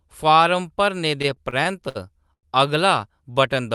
form भरने दे परैंत्त 'अगला' बटन